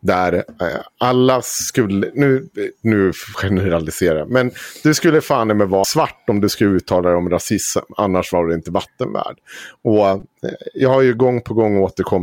Där eh, alla skulle, nu, nu generaliserar men du skulle fan med vara svart om du skulle uttala dig om rasism. Annars var du inte vattenvärd. Och eh, jag har ju gång på gång återkommit